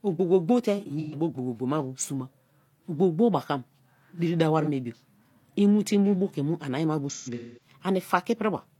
ogbo, gbo, gbo te en ye-a bo ogbo, gbo, gbo me bu su ma, o gbo, gbo, gbo pakam diri dawo wari me bi, i mu te mu bu ke an ai ma bu su bebe ani fa ke-i priba,